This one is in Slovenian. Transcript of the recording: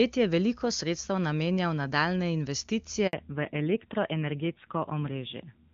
Podjetje veliko sredstev namenja v nadaljnje investicije v elektroenergetsko omrežje.